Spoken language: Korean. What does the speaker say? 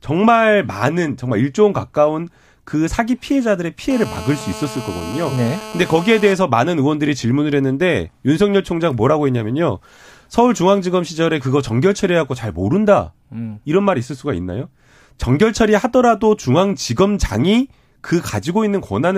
정말 많은 정말 1조 원 가까운 그 사기 피해자들의 피해를 막을 수 있었을 거거든요. 네. 근데 거기에 대해서 많은 의원들이 질문을 했는데 윤석열 총장 뭐라고 했냐면요. 서울중앙지검 시절에 그거 정결 처리하고 잘 모른다. 음. 이런 말이 있을 수가 있나요? 정결 처리하더라도 중앙지검장이 그 가지고 있는 권한을